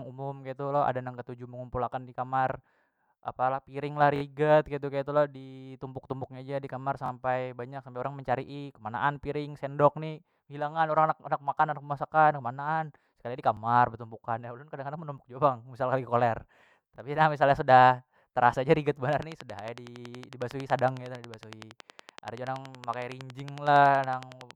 umum ketu lo nang katuju mengumpul akan dikamar apa lah piring lah rigat ketu- ketu lo di- ditumpuk- tumpuk nya haja dikamar sampai banyak sampai urang mencari'i kemanaan piring sendok ni hilangan urang handak makan handak bemasakan nang manaan sekalinya dikamar betumpukan ya ulun kadang- kadang menumpuk jua pang misal lagi koler tapi dah misal nya sudah terasa ja rigat banar ni sudah ai di basuhi sadang ketu na dibasuhi ada ja nang makai rinjing lah nang